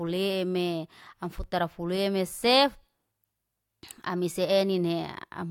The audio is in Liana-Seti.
futerafuleme. Am futerafuleme sef, am isi enine, am